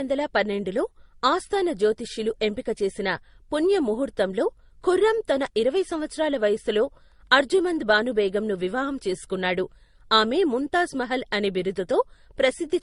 వందల పన్నెండులో, ఆస్థాన జోతిష్యులు ఎంపిక చేసిన పుణ్య ముహూర్తంలో ఖుర్రం తన ఇరవై సంవత్సరాల వయస్సులో, అర్జుమంద్ బాను బేగంను వివాహం చేసుకున్నాడు, ఆమె ముంతాజ్ మహల్ అనే బిరుదుతో ప్రసిద్ధి